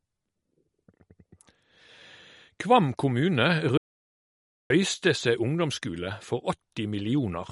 Kvam kommune Øystese ungdomsskule for 80 millionar.